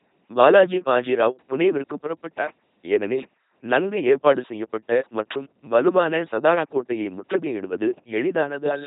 பாலாஜி பாஜி ராவ் புனேவிற்கு புறப்பட்டார், ஏனெனில் நன்கு ஏற்பாடு செய்யப்பட்ட மற்றும் வலுவான சதாராக் கோட்டையை முற்றுகையிடுவது எளிதானது